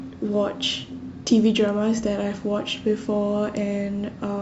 watch T_V dramas that I've watched before and um